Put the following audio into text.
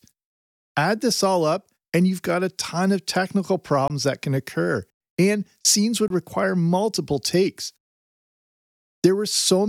Add this all up, and you've got a ton of technical problems that can occur, and scenes would require multiple takes. There were so